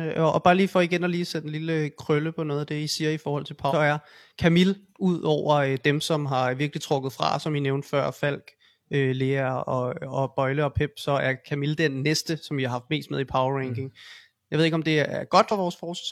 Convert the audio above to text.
og øh, og bare lige for igen at lige sætte en lille øh, krølle på noget af det, I siger i forhold til power så er Camille ud over øh, dem, som har virkelig trukket fra, som I nævnte før, Falk, øh, Lea og, og Bøjle og Pep, så er Camille den næste, som vi har haft mest med i power mm. ranking. Mm. Jeg ved ikke, om det er godt for vores forsæson,